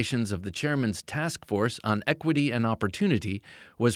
of the Chairman's Task Force on Equity and Opportunity was